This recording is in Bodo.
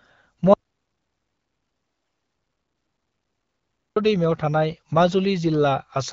दैमायाव थानाय माजुलि जिल्ला,